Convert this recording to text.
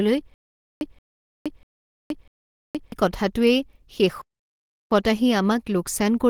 কথাটোৱেই শেষত আহি আমাক লোকচান